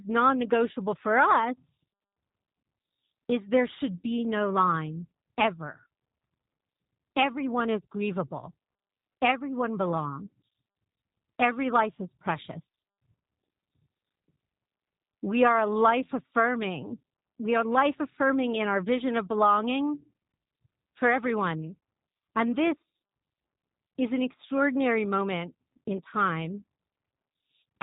non negotiable for us is there should be no line ever. Everyone is grievable. Everyone belongs. Every life is precious. We are a life affirming. We are life affirming in our vision of belonging for everyone. And this is an extraordinary moment in time.